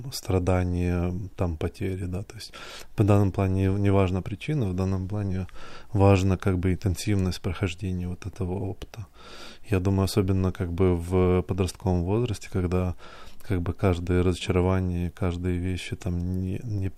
страдания, там потери, да, то есть в данном плане не важна причина, в данном плане важна как бы интенсивность прохождения вот этого опыта. Я думаю, особенно как бы в подростковом возрасте, когда как бы каждое разочарование, каждые вещи, там, не,